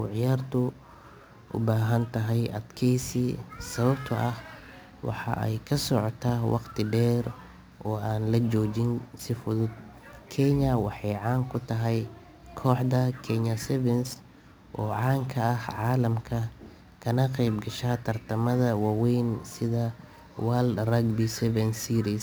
ciyaartu u baahan tahay adkeysi, sababtoo ah waxa ay ku socotaa waqti dheer oo aan la joojin si fudud. Kenya waxay caan ku tahay kooxda Kenya Sevens oo caan ka ah caalamka kana qeybgasha tartamada waaweyn sida World Rugby Sevens Series.